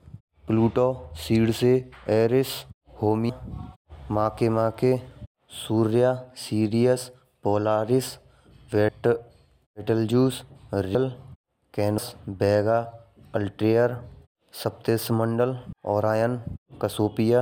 प्लूटो शीद से पेरिस। होमिया मा के मा के सूर्य, Sirius, Polaris, Betelgeuse, Rigel Canopus Vega Altair. सप्तेश मंडल ओरियन कसोफिया